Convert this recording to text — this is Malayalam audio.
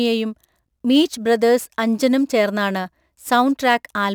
മീറ്റ് ബ്രദേഴ്സ് അഞ്ജനും ചേർന്നാണ് സൌണ്ട് ട്രാക്ക്